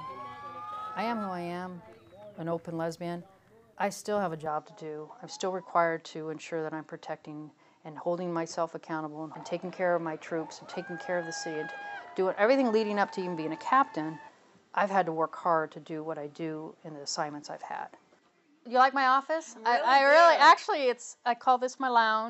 I am who I am, an open lesbian. I still have a job to do. I'm still required to ensure that I'm protecting and holding myself accountable and taking care of my troops and taking care of the city and doing everything leading up to even being a captain. I've had to work hard to do what I do in the assignments I've had. You like my office? Really I, I really, actually, it's. I call this my lounge.